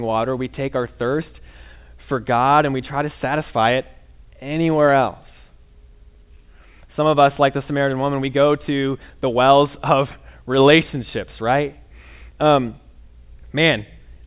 water. We take our thirst for God and we try to satisfy it anywhere else. Some of us, like the Samaritan woman, we go to the wells of relationships, right? Um, man,